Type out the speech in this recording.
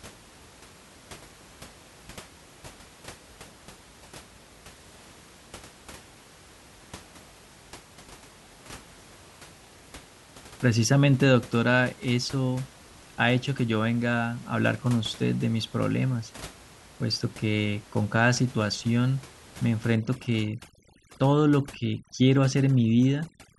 Precisamente, doctora, eso ha hecho que yo venga a hablar con usted de mis problemas, puesto que con cada situación me enfrento que todo lo que quiero hacer en mi vida